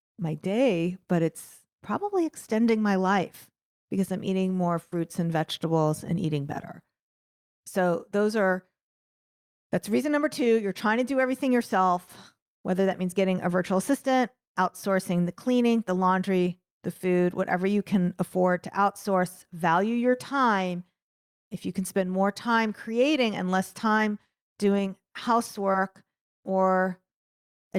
my day, but it's probably extending my life because I'm eating more fruits and vegetables and eating better. So those are that's reason number two. You're trying to do everything yourself, whether that means getting a virtual assistant, outsourcing the cleaning, the laundry, the food, whatever you can afford to outsource. Value your time. If you can spend more time creating and less time doing housework or